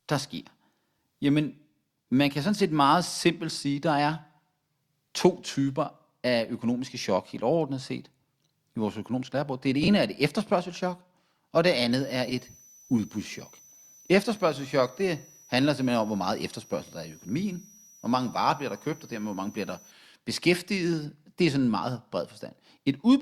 der sker? Jamen, man kan sådan set meget simpelt sige, der er to typer af økonomiske chok helt overordnet set i vores økonomiske lærebog. Det, det ene er et efterspørgselschok, og det andet er et udbudschok. Efterspørgselschok, det handler simpelthen om, hvor meget efterspørgsel der er i økonomien, hvor mange varer bliver der købt, og dermed hvor mange bliver der beskæftiget. Det er sådan en meget bred forstand. Et